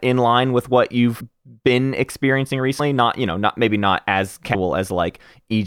in line with what you've been experiencing recently. Not, you know, not maybe not as casual as like EJ